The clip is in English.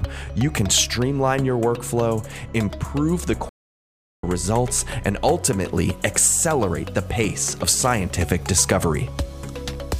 you can streamline your workflow, improve the results, and ultimately accelerate the pace of scientific discovery.